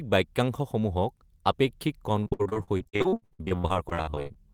বাক্যাংশসমূহক আপেক্ষিক কনকৰ্ডৰ সৈতেও ব্যৱহাৰ কৰা হয়।